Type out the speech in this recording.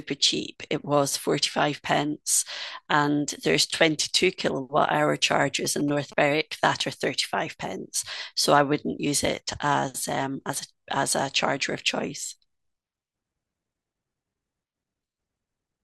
cheap. It was 45 pence, and there's 22 kilowatt hour chargers in North Berwick that are 35 pence. So I wouldn't use it as um, as a, as a charger of choice.